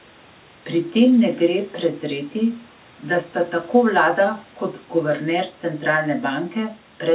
Pri tem ne gre prezreti, da sta tako vlada kot guverner centralne banke